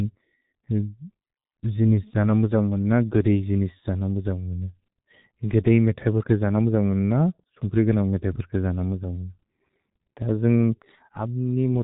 गनन्ग् जिनिस् जन मुजन्ग्मन् न गदेइ जिनिस् जन मुजन्ग्मन् न। गदेइ मेतबुर्के जन मुजन्ग्मन् न सुन्ग् क्रि गनन्ग् मेतबुर्के जन मुजन्ग्मन् न। द जुन्ग् अब्नि